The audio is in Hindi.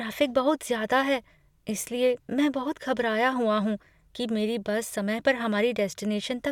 ट्रैफिक बहुत ज्यादा है, इसलिए मैं बहुत घबराया हुआ हूँ कि मेरी बस समय पर हमारे डेस्टिनेशन तक